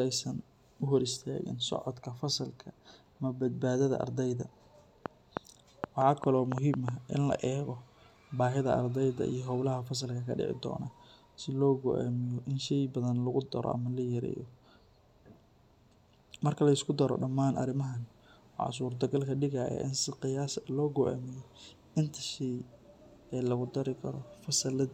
waxaa kale oo muhiim ah in la eego bahida ardeyda, in si qiyaas loo goamiyo inta sheey ee lagu dari Karo.